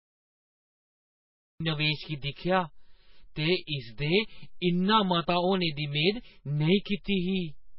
नवेश गी दिक्खेआ ते इसदे इन्ना मता होने दी मेद नेईं कीती ही।